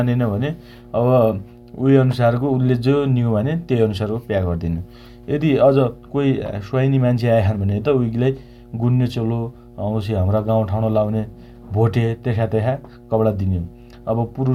मोनन भने अब उही अनुसार उल्ले जो निगो मान्यो तेइ अनुसारको प्याक अरिदिने हुँ । यदि अझ कोही स्वाइनी मान्छे आया छन् भने त उइगीलाई गुन्ने चोलो वाउँछि हाम्रा गाउँठाउँम्णा लाउने भोटे तेसातेसा कपणा दिने हु । अब पुरुस